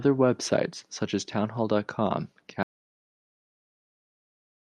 Other web sites such as Townhall dot com, Catholic